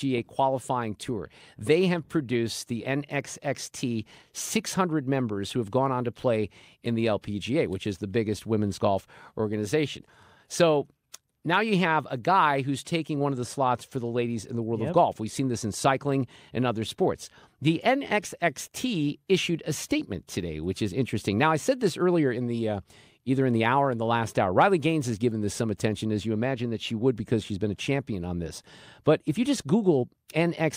qualifying tour. They have produced the NXXT 600 members who have gone on to play in the LPGA, which is the biggest women's golf organization. So now you have a guy who's taking one of the slots for the ladies in the world yep. of golf. We've seen this in cycling and other sports. The NXXT issued a statement today, which is interesting. Now, I said this earlier in the uh, either in the hour in the last hour. Riley Gaines has given this some attention, as you imagine that she would because she's been a champion on this. But if you just Google